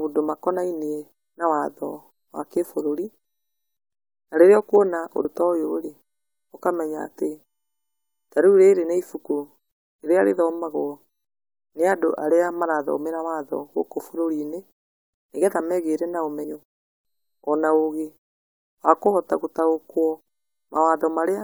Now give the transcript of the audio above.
maũndũ makonainie na watho wagĩbũrũri, na rĩrĩa ũkuona ũndũ ta ũyũ rĩ, ũkamenya atĩ, tarĩu rĩrĩ nĩ ibuku, rĩrĩa rĩthomagwo nĩ andũ arĩa marathomera watho gũkũ bũrũri-inĩ, nĩgetha megĩre na ũmenyo, ona ũgĩ wa kũhota gũtaũkwo mawatho marĩa